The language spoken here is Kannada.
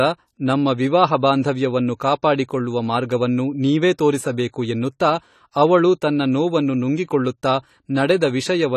ನಮ್ಮ ವಿವಾಹ ಬಾಂಧವ್ಯವನ್ನು ಕಾಪಾಡಿಕೊಳ್ಳುವ ಮಾರ್ಗವನ್ನು ನೀವೇ ತೋರಿಸ ಬೇಕು ಎನ್ನುತ್ತಾ ಅವಳು ತನ್ನ ನೋವನ್ನು ನುಂಗಿಕೊಳ್ಳುತ್ತಾ ನಡೆದ ವಿಷಯವನ್ನು